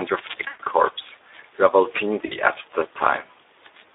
of X Corps, Rawalpindi at that time.